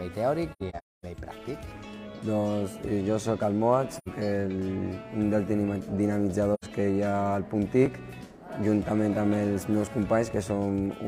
nivell teòric i a nivell pràctic. Doncs jo sóc el Moat, sóc el, un dels dinamitzadors que hi ha al Puntic, juntament amb els meus companys, que són